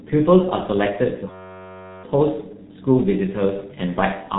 pupils are selected to host school visitors and write